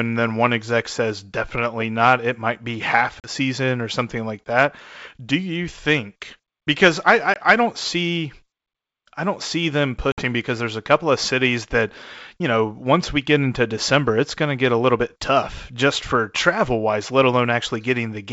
and then one exec says definitely not. It might be half season or something like that. Do you think? Because I, I, I don't see I don't see them pushing because there's a couple of cities that, you know, once we get into December, it's going to get a little bit tough just for travel wise, let alone actually getting the